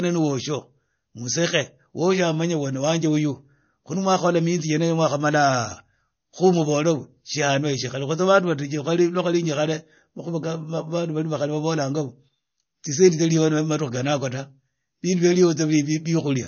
ni wache musekhe undi amanye ni wanje uyu khu mwakhakhola miyinzi mwakhamala lhu muhane shihanwa bandu batiriji lwa khali khare makhuba bandu bali ba lhare babola nga mbu tsisendi tsiari ho na madukhu khene yakho ta